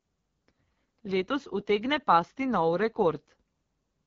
Letos utegne pasti nov rekord.